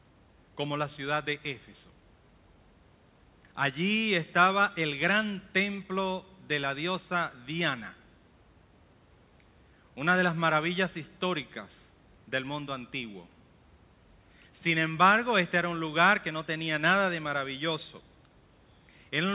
como la ciudad de Éfeso. Allí estaba el gran templo de la diosa Diana, una de las maravillas históricas del mundo antiguo. Sin embargo, este era un lugar que no tenía nada de maravilloso. Era